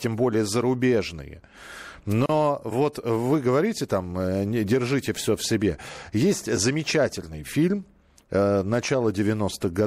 тем более зарубежные. Но вот вы говорите там, э, держите все в себе. Есть замечательный фильм э, начала 90-х